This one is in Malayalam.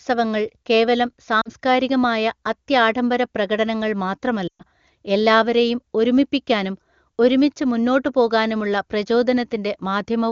ഉത്സവങ്ങള്‍ കേവലം സാംസ്കാരികമായ അത്യാഢംബര പ്രകടനങ്ങള്‍ മാത്രമല്ല, എല്ലാവരേയും ഒരുമിപ്പിക്കാനും ഒരുമിച്ച് മുന്നോട്ട് പോകാനുമുള്ള പ്രചോദനത്തിന്റെ മാധ്യമവുമാണ്,